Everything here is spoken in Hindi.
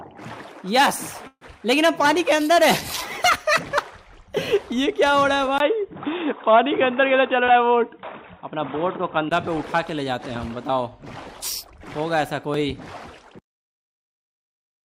यस लेकिन अब पानी के अंदर है ये क्या हो रहा है भाई पानी के अंदर कैसे चल रहा है बोट अपना बोट को कंधा पे उठा के ले जाते हैं हम बताओ होगा ऐसा कोई